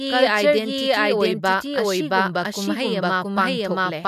ꯀꯜꯆꯔꯒꯤ ꯑꯥꯏꯗꯦꯟꯇꯤꯇꯤ ꯑꯣꯏꯕ ꯑꯁꯤꯒꯨꯝꯕ ꯀꯨꯝꯍꯩ ꯑꯃ